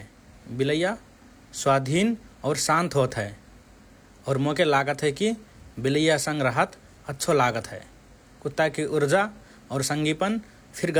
। बिलइया स्वाधीन और शान्त होत हएँ और मोके लागत हए कि बिलइयासँग रहत अच्छो लागत हए । कुत्ताकि उर्जा और सँगिपन फिर